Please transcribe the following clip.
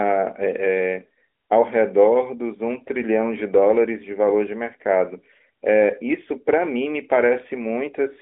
é, é, ao redor dos um trilhão de dólares de valor de mercado. É, isso para mim me parece muito